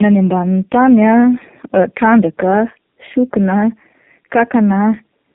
any amban'ny tany ah trandraka, sokina, kankana